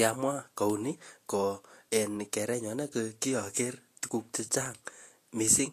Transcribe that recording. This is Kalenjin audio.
asiamwa kouni ko en kerenyun ane ko kiager tuguk chechang' mising'